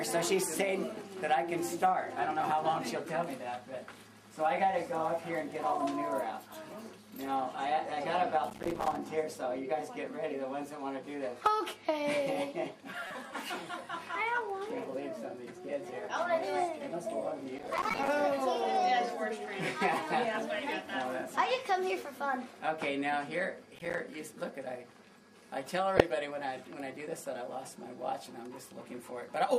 So she's saying that I can start. I don't know how long she'll tell me that, but so I got to go up here and get all the manure out. Now, I, I got about three volunteers, so you guys get ready, the ones that want to do this. Okay. I don't want to. can't believe some of these kids here. I want to do it. They must love you. I want to do it oh. That's worse training. I just oh, come here for fun. Okay, now here, here, you look at I I tell everybody when I when I do this that I lost my watch and I'm just looking for it. But I, oh,